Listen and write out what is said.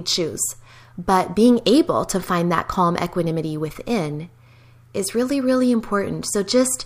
would choose, but being able to find that calm equanimity within is really, really important. So just